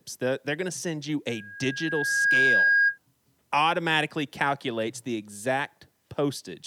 they're, they're going to send you a digital scale, automatically calculates the exact postage.